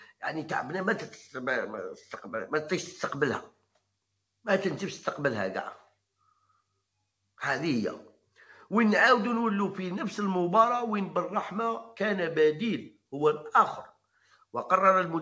يعني تعبنا ما تستقبل ما تطيش تستقبلها ما تنجمش تستقبلها كاع هذه هي وين نعاودو نولو في نفس المباراة وين بالرحمة كان بديل هو الآخر وقرر